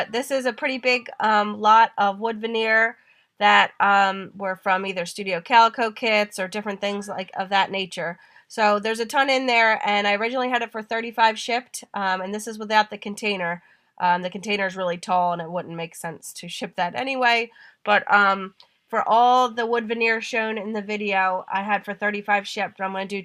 this is a pretty big um, lot of wood veneer that um, were from either Studio Calico kits or different things like of that nature. So there's a ton in there, and I originally had it for 35 shipped, um, and this is without the container. Um, the container is really tall, and it wouldn't make sense to ship that anyway. But um, for all the wood veneer shown in the video, I had for 35 shipped. I'm going to do